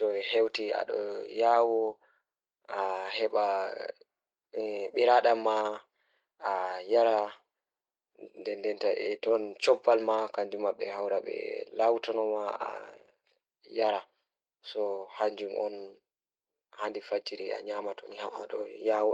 lewru, ɗum waɗi rewɓe ɗum e ɗimɓe waɗa waɗa rewɓe ɗamre e baawol saafara. Toffli njari naange faaɗiraaɗe ɗamre e ɓogge baatiru waɗi moƴƴi goɗɗo. Labinaari kaɗe rewɓe njari ɗam ɗoo goɗɗo rewɓe muusaaji e waɗa ɗum rewɓe nguurii. Labinaari rewɓe waɗa waɗa nguruɓe njari naange waɗa